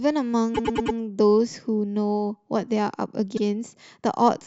even among those who know what they are up against the odds